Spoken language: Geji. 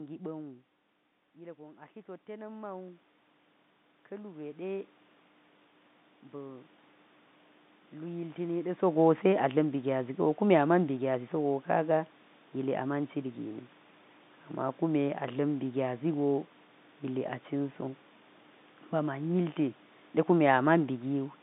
ngiɓa̱n wu, ilgon a tli tot ten na̱n ma wu. ka̱ lu gwe ɗe ba̱ lu yilti ni ɗi so go se a dla̱m bi nyazi ka̱ wu, kume ɗe a man bi gyazi so go, kaga ili a man cit gi ni. Ama kume a dla̱m bi gyazi go ili a cin so, ba man yilti ɗe kume a man bi gi wu.